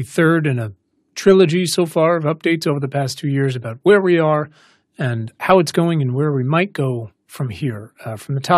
third in a trilogy so far of updates over the past two years about where we are and how it's going and where we might go from here, uh, from the top